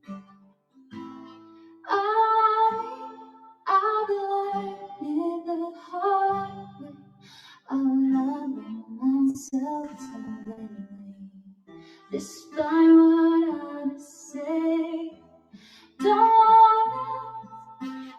Despite what others say Don't